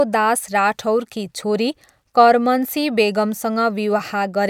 दास राठौरकी छोरी करमनसी बेगमसँग विवाह गरे।